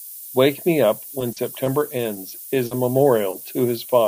"Wake Me Up When September Ends" is a memorial to his